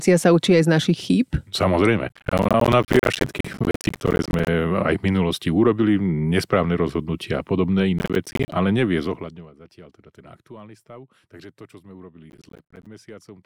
sa učí aj z našich chýb? Samozrejme. Ona, ona vyra všetkých vecí, ktoré sme aj v minulosti urobili, nesprávne rozhodnutia a podobné iné veci, ale nevie zohľadňovať zatiaľ teda ten aktuálny stav, takže to, čo sme urobili zle pred mesiacom,